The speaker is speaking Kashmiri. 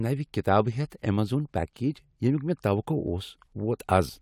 نوِ كِتابہٕ ہیٚتھ ایمیزون پیكیج، ییٚمِیُک مےٚ توقع اوس ووت مےٚ آز۔